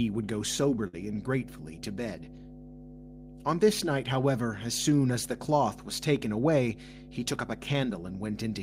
would go soberly and gratefully to bed. On this night, however, as soon as the cloth was taken away, he took up a candle and went into